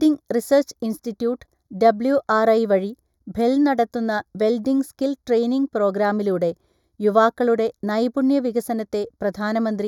research institute WRI വഴി ഭെൽ നടത്തുന്ന വെൽഡിംഗ് സ്കിൽ ട്രെയിനിംഗ് പ്രോഗ്രാമിലൂടെ യുവാക്കളുടെ നൈപുണ്യ വികസനത്തെ പ്രധാനമന്ത്രി